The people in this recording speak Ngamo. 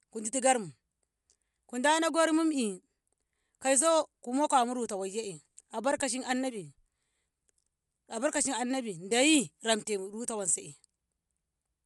kudutu garmu kudano gormim'i kauso mukamu ruta wayye abarkacin annabi abarkacin annabi dayi ramte ruta wanse'e